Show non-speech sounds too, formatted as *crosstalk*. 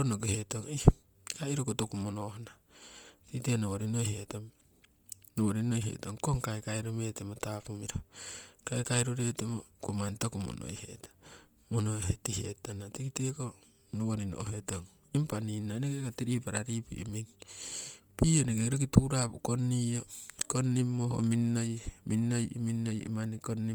nokihe tong *hesitation* kai iroko toku monohna tikite nowori nohihe tong. Nowori ngokihe tong kong kaikairume timo tapumiro kaikairure timoko manni toku monoitihe tutana, tikite ko nowori no'he tong impa ningno eneke ko tiripara ripi' ming piyo eneke turapu konniyo konnimo ho minnoyi minnoyi manni